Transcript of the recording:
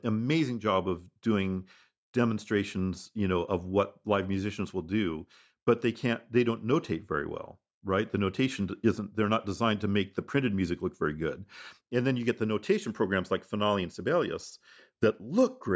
amazing job of doing demonstrations you know of what live musicians will do but they can't they don't notate very well right the notation isn't they're not designed to make the printed music look very good and then you get the notation programs like finale and sibelius that look